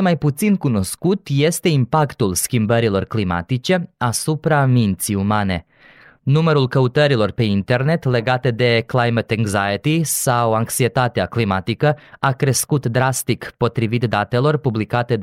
mai puțin cunoscut este impactul schimbărilor climatice asupra minții umane. Numărul căutărilor pe internet legate de climate anxiety sau anxietatea climatică a crescut drastic potrivit datelor publicate de